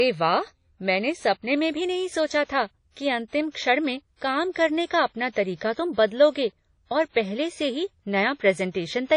वाह! मैंने सपने में भी नहीं सोचा था कि अंतिम क्षण में काम करने का अपना तरीका तुम बदलोगे और पहले से ही नया प्रेज़ेन्टेशन